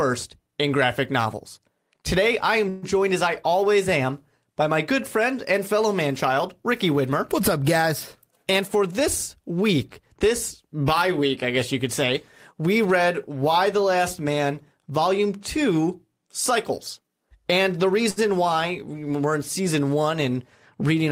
worst, in graphic novels. Today, I am joined, as I always am, by my good friend and fellow manchild, Ricky Widmer. What's up, guys? And for this week, this bi week, I guess you could say, we read Y: The Last Man, Volume 2, Cycles. And the reason why we're in season one and reading